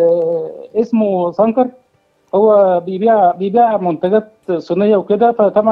اسمه سانكر هو بيبيع بيبيع منتجات صينيه وكده فطبعا